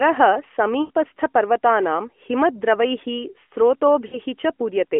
सरः समीपस्थपर्वतानां हिमद्रवैः स्रोतोभिः च पूर्यते।